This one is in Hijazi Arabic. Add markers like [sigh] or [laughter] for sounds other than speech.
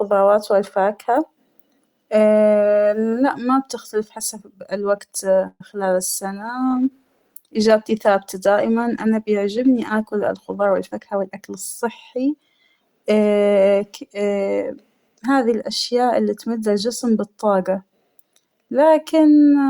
الخضراوات والفاكهة اااا- لا ما بتختلف حسب الوقت خلال السنة ، إجابتى ثابتة دائما ً، أنا بيعجبنى أكل الخضار والفاكهة والأكل الصحى ، [hesitation] هذى الأشياء اللى تمد الجسم بالطاقة ، لكن